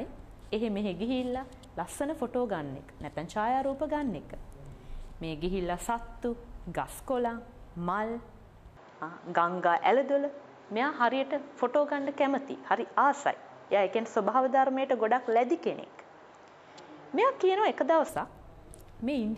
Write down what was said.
එහෙ මෙහෙ ගිහිල්ලා ලස්සන ෆොටෝ ගන්න එක. නැත්නම් ඡායාරූප ගන්න එක. මේ ගිහිල්ලා සත්තු, ගස්කොළන්, මල්, ගංගා ඇලදොල මෙයා හරියට ෆොටෝ ගන්න කැමති. හරි ආසයි. එයා ඒකෙන් ස්වභාව ධර්මයට ගොඩක් ලැබි කෙනෙක්. මෙයා කියනවා එක දවසක් මේ